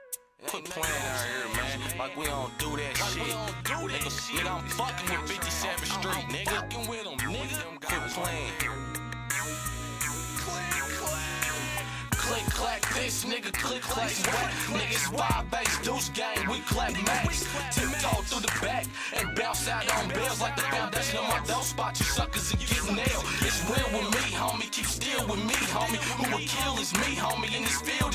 Quit playing out here, man. Like we don't do that like shit. Do nigga, nigga, I'm fucking with 50 Street, nigga. with them, nigga. Quit playing. clack this, nigga click clack whack. Niggas wide bass, deuce gang, we clap max. Tiptoe through the back and bounce out on bills like the foundation of my dough spot. You suckers are getting nailed. It's real with me, homie. Keep still with me, homie. Who will kill is me, homie. In this field